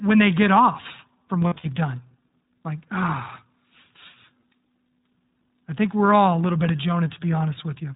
when they get off from what they've done. Like, ah. I think we're all a little bit of Jonah, to be honest with you.